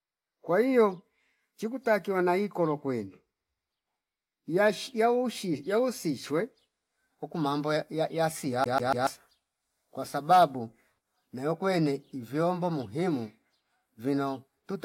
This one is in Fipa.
kwa hio chiku takiwa naikolo kwele yachi yaushi yausishwe uku mambo ya- ya siasa kwa sababu nayo kwene ivyombo muhimu vino